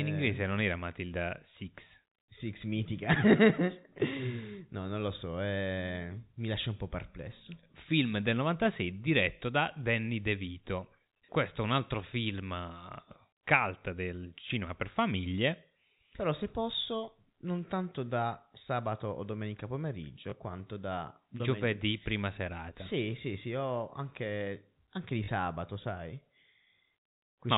in eh, inglese non era Matilda Six? Six mitica. no, non lo so, eh, mi lascia un po' perplesso. Film del 96 diretto da Danny DeVito. Questo è un altro film eh, cult del cinema per famiglie. Però se posso, non tanto da sabato o domenica pomeriggio, quanto da... Domen- Giovedì prima serata. Sì, sì, sì, ho anche, anche di sabato, sai no,